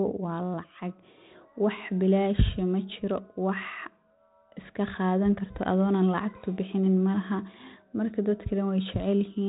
na waa lacag wax bilaash ah majiro, wax iska qaadan karto adhigo lacag bixinin malaha, marka dadka dan waay jecel yihiin